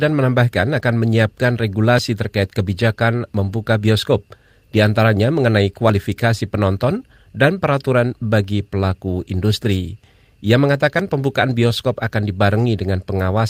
menambahkan akan menyiapkan regulasi terkait kebijakan membuka bioskop, di antaranya mengenai kualifikasi penonton dan peraturan bagi pelaku industri. Ia mengatakan pembukaan bioskop akan dibarengi dengan pengawasan